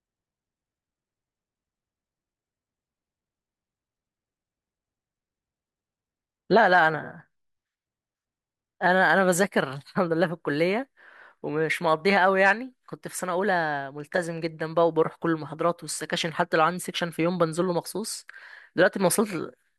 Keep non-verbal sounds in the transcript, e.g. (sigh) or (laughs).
لا لا انا انا انا بذاكر (laughs) الحمد لله في الكلية ومش مقضيها قوي يعني كنت في سنة اولى ملتزم جدا بقى وبروح كل المحاضرات والسكاشن حتى لو عندي سكشن في يوم بنزله مخصوص دلوقتي ما وصلت